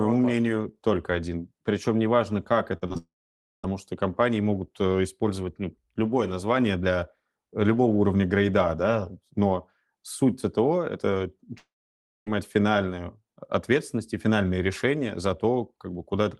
моему вот. мнению, только один. Причем неважно, как это потому что компании могут э, использовать ну, любое название для любого уровня грейда, да, но суть ЦТО — это принимает финальную ответственность и финальные решения за то, как бы, куда